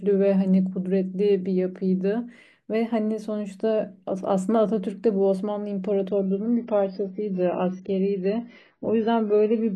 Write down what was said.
ve hani kudretli bir yapıydı. Ve hani sonuçta as- aslında Atatürk de bu Osmanlı İmparatorluğu'nun bir parçasıydı, askeriydi. O yüzden böyle bir